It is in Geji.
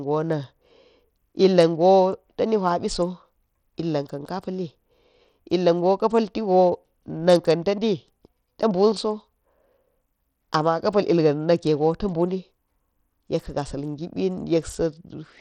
na̱n illa̱n go ta̱ni huipiso, illaṉta̱n ka̱ pa̱lli, illa̱ngo ka̱ pa̱ltigo na̱nan ta̱ni, ta̱ bunso, amma a̱ pa̱l ilga̱n na̱k gego ta̱ buni, yekka̱ ga̱sa̱l gibin yeksa̱